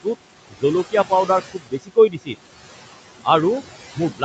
জলকীয়া পাউডাৰ খুব বেছিকৈ দিছিল আৰু মোৰ